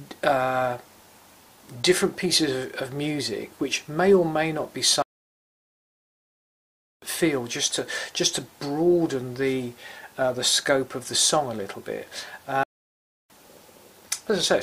uh, different pieces of, of, music which may or may not be sung feel just to just to broaden the uh, the scope of the song a little bit um, as I say